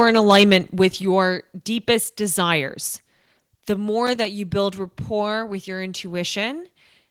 are in alignment with your deepest desires, the more that you build rapport with your intuition